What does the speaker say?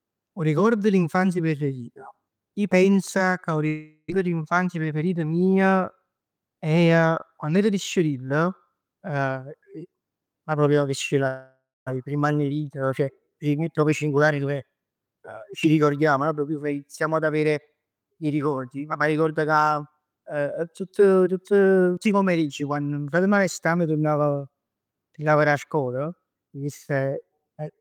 'o ricordo di infanzia preferito. Ij penz ca 'o ricordo d'infanzia preferito mij è, quann ero piccirill, ma proprio piccirill 'e primm ann 'e vita, ceh i primi cinque anni dove ci ricordiamo. Dove iniziamo ad avere i ricordi. M'arricord ca tutt, tutt, tutt 'e pomeriggi quann fratm turnav d' 'a scola, iss è